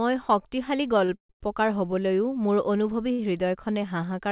মই শক্তিশালী গল্পকাৰ হবলৈও মোৰ অনুভৱী হৃদয়খনে হাহাঁকাৰ